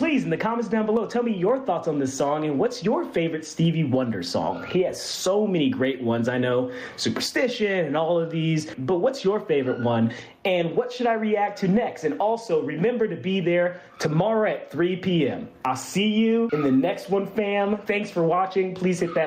please, in the comments down below, tell me your thoughts on this song and what's your favorite Stevie Wonder song? He has so many great ones. I know Superstition and all of these, but what's your favorite one? and what should I react to next? And also remember to be there tomorrow at 3 p.m. I'll see you in the next one, fam. Thanks for watching. Please hit that